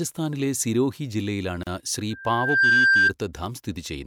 രാജസ്ഥാനിലെ സിരോഹി ജില്ലയിലാണ് ശ്രീ പാവപുരി തീർത്ഥധാം സ്ഥിതി